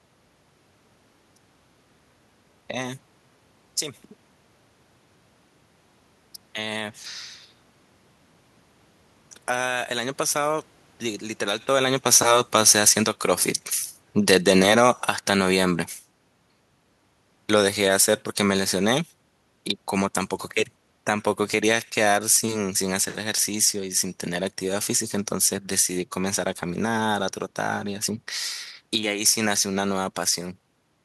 Eh, sí. eh, Ah, el año pasado, li- literal todo el año pasado, pasé haciendo CrossFit, desde enero hasta noviembre. Lo dejé de hacer porque me lesioné y como tampoco, que- tampoco quería quedar sin, sin hacer ejercicio y sin tener actividad física, entonces decidí comenzar a caminar, a trotar y así. Y ahí sí nació una nueva pasión